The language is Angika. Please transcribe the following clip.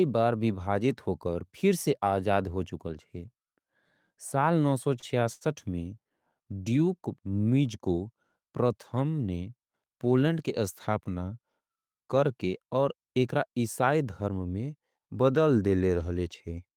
बार विभाजित होके फिर से आजाद हो चुके छे। पोलैंड के स्थापना नौ सो चियासट में मिज़्को प्रथम। कायले हाले छे और एकरा ईसाई धर्म में बदल देहे छे।